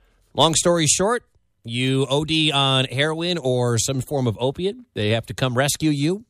Long story short, you OD on heroin or some form of opiate, they have to come rescue you,